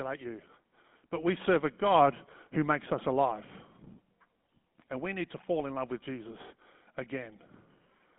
you. But we serve a God who makes us alive. And we need to fall in love with Jesus again.